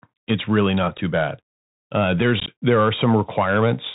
It's really not too bad. Uh, there's there are some requirements